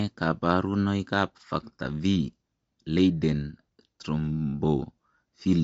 kabarunoikab factor V Leiden thrombophilia?